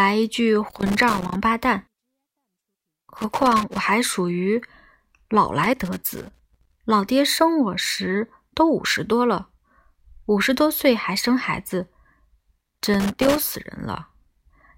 来一句“混账王八蛋”。何况我还属于。老来得子，老爹生我时都五十多了，五十多岁还生孩子，真丢死人了。